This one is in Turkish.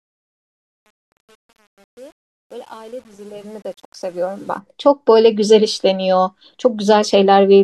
Münir Özkul'un başrollerini oynadığı böyle aile dizilerini de çok seviyorum ben. Çok böyle güzel işleniyor, çok güzel şeyler